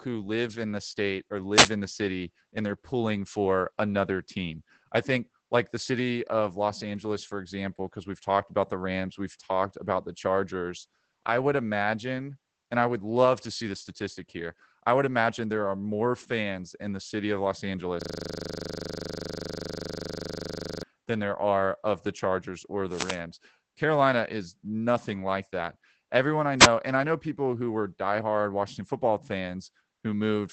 who live in the state or live in the city and they're pulling for another team. I think like the city of Los Angeles for example because we've talked about the Rams, we've talked about the Chargers. I would imagine and I would love to see the statistic here. I would imagine there are more fans in the city of Los Angeles than there are of the Chargers or the Rams. Carolina is nothing like that everyone I know, and I know people who were diehard Washington football fans who moved